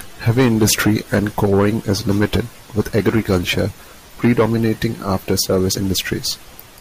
Heavy industry and quarrying is limited, with agriculture predominating after service industries.